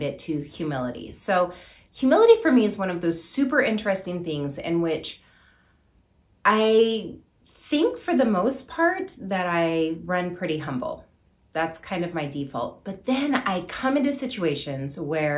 to humility. So humility for me is one of those super interesting things in which I think for the most part that I run pretty humble. That's kind of my default. But then I come into situations where